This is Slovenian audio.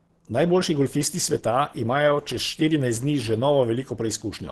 Najboljši golfisti sveta imajo čez štirinajst dni že novo veliko preizkušnjo.